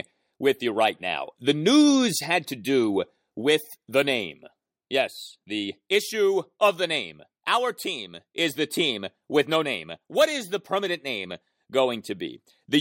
with you right now. The news had to do with the name. Yes, the issue of the name. Our team is the team with no name. What is the permanent name going to be? The